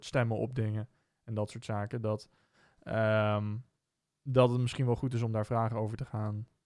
het stemmen op dingen en dat soort zaken. Dat, ehm, dat het misschien wel goed is om daar vragen over te gaan